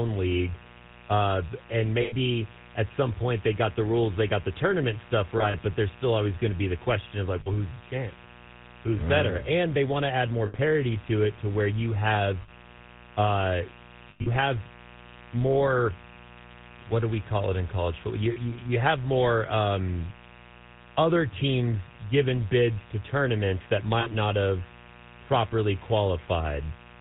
own league, uh, and maybe at some point they got the rules, they got the tournament stuff right, but there's still always going to be the question of like, who's the champ? who's mm. better. And they want to add more parity to it to where you have uh, you have more what do we call it in college football? You you, you have more um, other teams given bids to tournaments that might not have properly qualified,